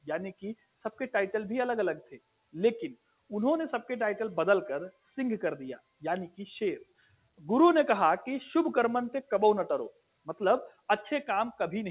यानी कि सबके टाइटल भी अलग अलग थे लेकिन उन्होंने सबके टाइटल बदलकर सिंह कर दिया यानी कि शेर गुरु ने कहा कि शुभ कर्मन ते कबो न टरो मतलब अच्छे काम कभी नहीं